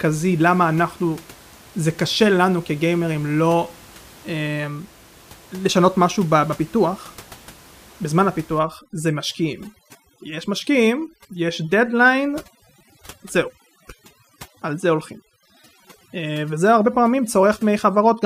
המרכזי למה אנחנו, זה קשה לנו כגיימרים לא אה, לשנות משהו בפיתוח, בזמן הפיתוח, זה משקיעים. יש משקיעים, יש דדליין, זהו. על זה הולכים. אה, וזה הרבה פעמים צורך מחברות